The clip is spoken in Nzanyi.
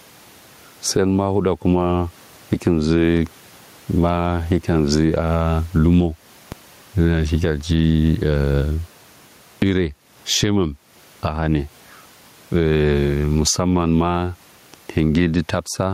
sɚn ma huda kuma hɨchi dzɨ ma hɨchi m dzɨ a lɨmo nde hɨcha shi diran shi mɚn mu samma ma hinge dɨ tesɓa